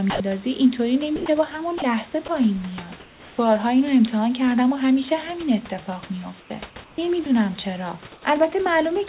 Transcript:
میندازی اینطوری نمیشه با همون لحظه پایین میاد بارها اینو امتحان کردم و همیشه همین اتفاق میافته نمیدونم چرا البته معلومه